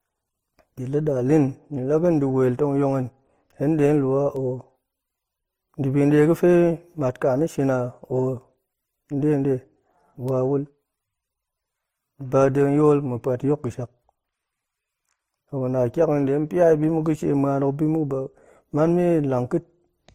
bit la dalin ni la ga̱de wel tong yong hen, hen delu a oo debi ga̱fe matka na̱ shin a oo nde nde ni wawul, la bade ga̱yol ma̱ pa̱t yok ga̱shak, ga̱ na tiak na̱ detong pia ga̱ she muanok bawai man wei lang ƙa̱t